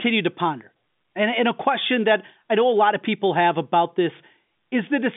continue to ponder, and, and a question that I know a lot of people have about this, is the